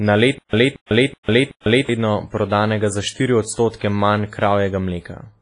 Na letni neposredno prodanega za štiri odstotke manj kravjega mleka.